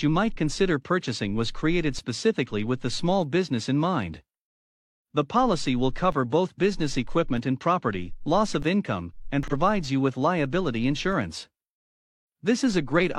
you might consider purchasing was created specifically with the small business in mind. The policy will cover both business equipment and property, loss of income, and provides you with liability insurance. This is a great